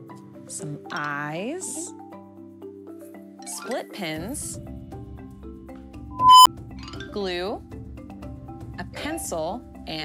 Some eyes. Split pins. Glue. A pencil